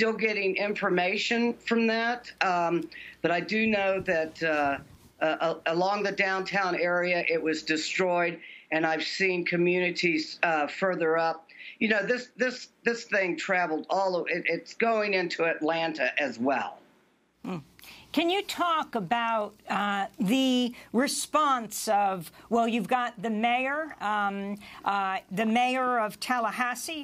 getting information from that, um, but I do know that uh, uh, uh, along the downtown area it was destroyed, and I've seen communities further up. You know, this this this thing traveled all. it, it's going into Atlanta as well. Mm. Can you talk about uh, the response of, well, you've got the mayor, um, uh, the mayor of Tallahassee,